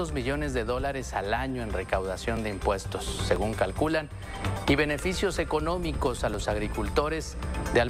millones de dólares al año en recaudación de impuestos, según calculan, y beneficios económicos a los agricultores de al